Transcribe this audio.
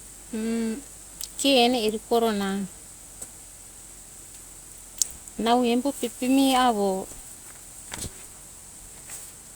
Uh ke eni eri kurona nau embo pe pemi avo